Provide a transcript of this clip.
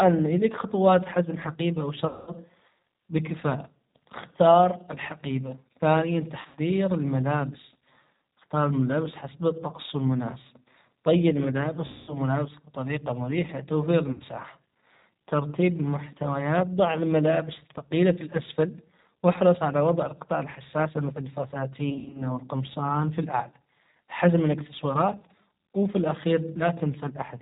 اليك خطوات حزم حقيبة وشنطة بكفاءة اختار الحقيبة ثانيًا تحضير الملابس اختار الملابس حسب الطقس المناسب طي الملابس ملابسك بطريقة مريحة لتوفير المساحة ترتيب المحتويات ضع الملابس الثقيلة في الاسفل واحرص على وضع القطع الحساسة مثل الفساتين والقمصان في الاعلى حزم الاكسسوارات وفي الاخير لا تنسى الاحذية.